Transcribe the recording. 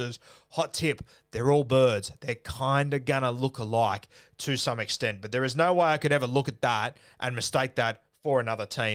Hot tip, they're all birds. They're kind of going to look alike to some extent, but there is no way I could ever look at that and mistake that for another team.